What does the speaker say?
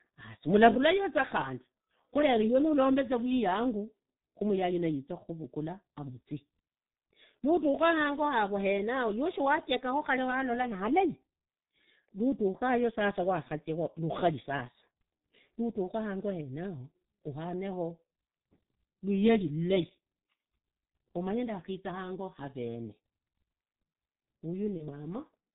has muvalayoza khandi, khurero iweza urombe vwiganyu, khumuyai oyo alizakhuvugula amuzii, ludhakhaho umanye wakhazia lukhali sasa, ludhuka hango henao uhane luyali ilali, umanye ndakhiza harene, huyu ni mama,